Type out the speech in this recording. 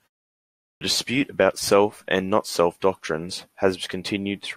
dispute about "self" and "not-self" doctrines has continued